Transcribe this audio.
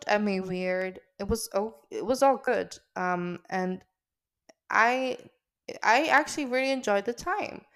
at me weird. It was oh, it was all good. Um, and I I actually really enjoyed the time.